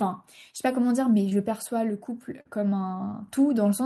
enfin, je sais pas comment dire, mais je perçois le couple comme un tout dans le